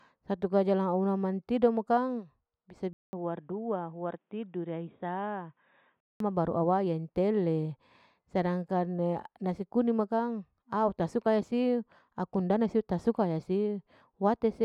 mantidu mu kang bisa. bisa huar dua huar tidu rea hisa mama baru awa intele sedangkan nasi kuning ma kang au tasuka ya siu akun dana aku undana tasuka siu wate ma